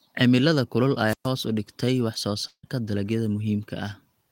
Cimilada kulul hoos u dhigtay wax soo saarka dalagyada muhiimka ah.